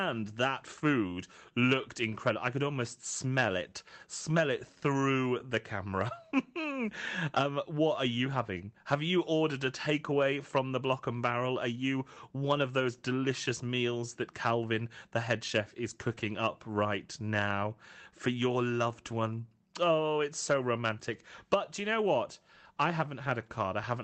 And that food looked incredible. I could almost smell it, smell it through the camera. um, what are you having? Have you? you ordered a takeaway from the Block and Barrel? Are you one of those delicious meals that Calvin, the head chef, is cooking up right now for your loved one? Oh, it's so romantic. But do you know what? I haven't had a card. I haven't